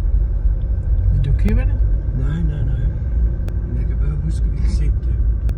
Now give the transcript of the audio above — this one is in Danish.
Vil du købe det? Nej, nej, nej. Men jeg kan bare huske, at vi har set det.